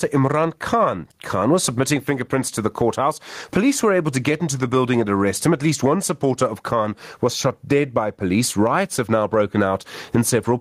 Imran Khan. Khan was submitting fingerprints to the courthouse. Police were able to get into the building and arrest him. At least one supporter of Khan was shot dead by police. Riots have now broken out in several